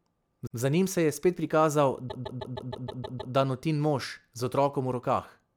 Za njim se je spet prikazal Danutin mož z otrokom v rokah.